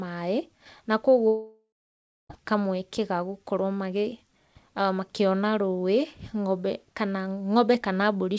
maĩ, na koguo kamweke ga gũkorwo magĩ makĩona rũĩ ng'ombe kana ng'ombe kana mbũri